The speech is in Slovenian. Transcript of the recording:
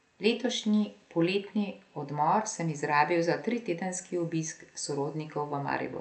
Letošnji poletni odmor sem izrabil za tritedenski obisk sorodnikov v Mariboru.